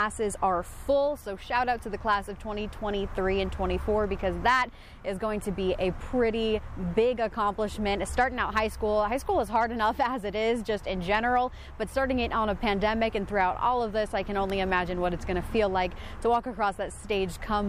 classes are full, so shout out to the class of 2023 and 24 because that is going to be a pretty big accomplishment. Starting out high school, high school is hard enough as it is just in general, but starting it on a pandemic and throughout all of this, I can only imagine what it's going to feel like to walk across that stage come